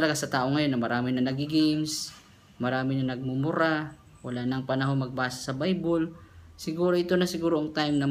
talaga sa tao ngayon na marami na nagigames, marami na nagmumura, wala nang panahon magbasa sa Bible, siguro ito na siguro ang time na